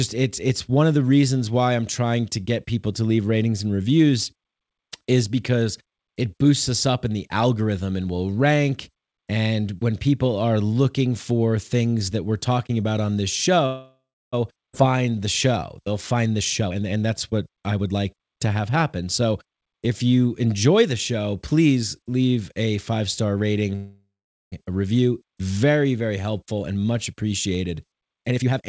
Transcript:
just it's it's one of the reasons why i'm trying to get people to leave ratings and reviews is because it boosts us up in the algorithm and will rank and when people are looking for things that we're talking about on this show, find the show. They'll find this show. And, and that's what I would like to have happen. So if you enjoy the show, please leave a five star rating, a review. Very, very helpful and much appreciated. And if you have